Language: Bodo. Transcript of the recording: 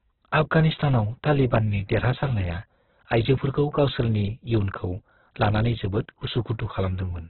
आफगानिस्तानाव तालिबाननि देरहासारनाया आइजोफोरखौ गावसोरनि इयुनखौ लानानै जोबोद उसु-खुथु खालामदोंमोन।